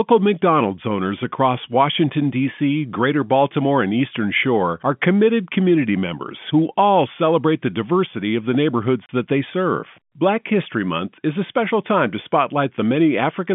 local McDonald's owners across Washington, D.C., Greater Baltimore, and Eastern Shore are committed community members who all celebrate the diversity of the neighborhoods that they serve. Black History Month is a special time to spotlight the many African